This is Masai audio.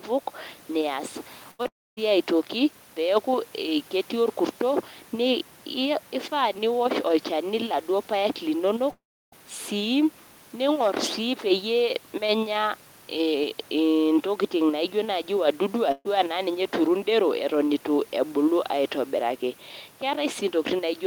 sapuk nias. Ore sii aitoki peeku ketii orkurto keifaa niwosh olchani iladuo payek linonok. Ningor sii peemenya intokitin naijo naaji wadudu ashuu eturu ndero eton ebulu aitobiraki. Keetai sii ntokitin naijio